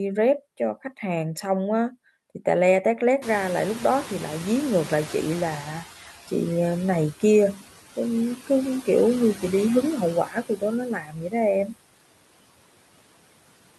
rep cho khách hàng xong á thì tè le tét lét ra lại lúc đó thì lại dí ngược lại chị là chị này kia trên cứ kiểu như chị đi hứng hậu quả của tụi nó làm vậy đó em